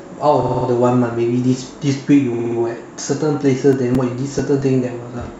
out of the one month maybe this this week you were at certain places then what you did certain thing then what lah